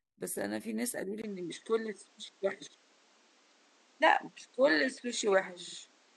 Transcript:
بس أنا في ناس قالوا لي إن مش كل السوشي وحش لا مش كل السوشي وحش